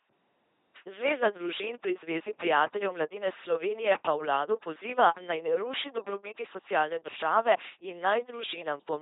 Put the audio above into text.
Zveza družin pri Zvezi prijateljev mladine Slovenije pa vlado poziva, naj ne ruši dobrobiti socialne države in naj družinam